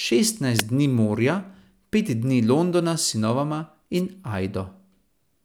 Šestnajst dni morja, pet dni Londona s sinovoma in Ajdo.